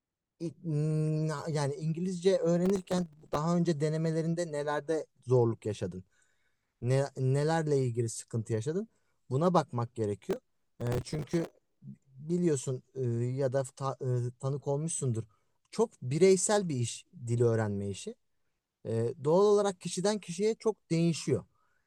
i- n- yani İngilizce öğrenirken daha önce denemelerinde nelerde zorluk yaşadın? Ne, nelerle ilgili sıkıntı yaşadın? Buna bakmak gerekiyor. E, çünkü biliyorsun e, ya da ta- e, tanık olmuşsundur. Çok bireysel bir iş, dili öğrenme işi. E, doğal olarak kişiden kişiye çok değişiyor.